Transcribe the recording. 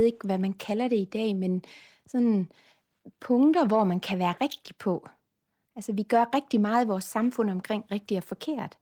ikke, hvad man kalder det i dag, men sådan punkter, hvor man kan være rigtig på. Altså vi gør rigtig meget i vores samfund omkring rigtigt og forkert.